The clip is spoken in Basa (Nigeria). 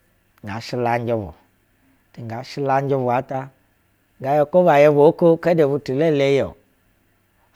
nga shɛlanjɛ bu. Ti nga shɛlanjɛ bua ta ngɛ hiɛb ko bay a bwoko kede butu be elele yɛ-o